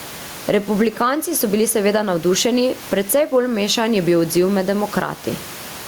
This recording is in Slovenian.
Republikanci so bili seveda navdušeni, precej bolj mešan je bil odziv med demokrati.